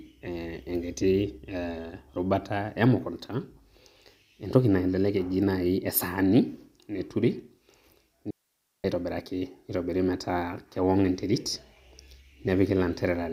enkiti rubata emukunta, entoki na kelelek eji naaji esaani ,neturi aitobiraki nitobiri meeta kewong enterit nepiki ilanterera